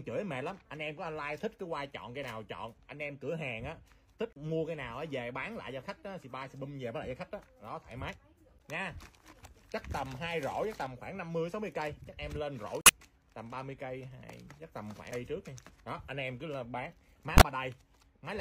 chửi mệt lắm anh em có online thích cứ qua chọn cây nào chọn anh em cửa hàng á tích mua cái nào á về bán lại cho khách á xì bay xì bum về bán lại cho khách đó đó thoải mái nha chắc tầm hai rổ chắc tầm khoảng 50 60 cây chắc em lên rổ tầm 30 cây hay chắc tầm khoảng cây trước đi đó anh em cứ là bán má bà đầy máy